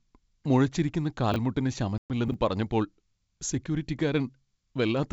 മുഴച്ചിരിക്കുന്ന കാൽമുട്ടിന് ശമനമില്ലെന്ന് പറഞ്ഞപ്പോൾ സെക്യൂരിറ്റിക്കാരൻ വെല്ലാത്ത